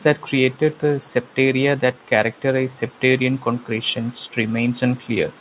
that created the septaria that characterize septarian concretions remains unclear.